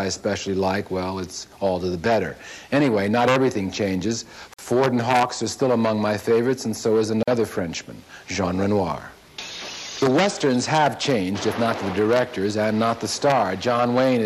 especially like, well, it's all to the better. Anyway, not everything changes. Ford and Hawks are still among my favorites, and so is another Frenchman, Jean Renoir. The westerns have changed, if not the directors, and not the star. John Wayne